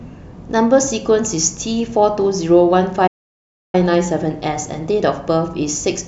Number sequence IS T four two Zero one five nine seven S and Date of birth IS six